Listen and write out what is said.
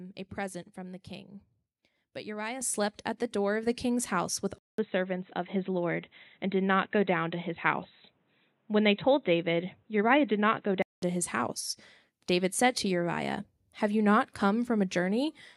a present from the king. But Uriah slept at the door of the king's house with all the servants of his lord, and did not go down to his house. When they told David, Uriah did not go down to his house. David said to Uriah, Have you not come from a journey?